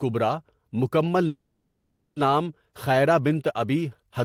الکبریٰ مکمل نام خیرہ بنت ابی